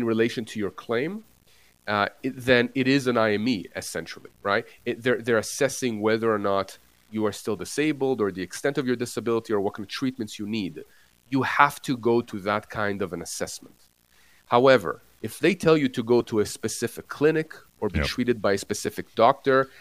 relation to your claim, uh, it, then it is an IME essentially, right? It, they're they're assessing whether or not you are still disabled or the extent of your disability or what kind of treatments you need. You have to go to that kind of an assessment. However, if they tell you to go to a specific clinic or be yep. treated by a specific doctor,